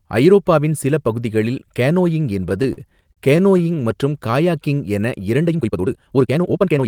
ஐரோப்பாவின் சில பகுதிகளில் கேனோயிங் என்பது கேனோயிங் மற்றும் காயாகிங் என இரண்டையும் குறிப்பதோடு, ஒரு கேனோ ஓபன் கேனோ என்று அழைக்கப்படுகிறது.